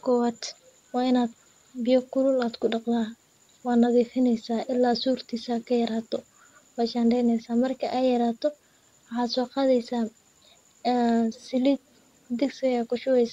Waa in biyaha kulul lagu daqo, si ay u surto oo u yaraato. Waa la shidaneeyaa, waxa la sii dhigaa saliid